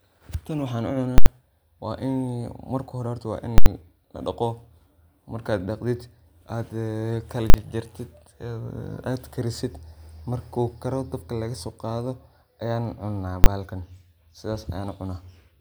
Tan waxan ucuna, waa ini marki hore wa ini ladaqo, marka ad daqdid, ad kala jarjartit ad karisit, marku karo dabka lagasoqado ayan cuna bahalkan sidhas ayan ucuna.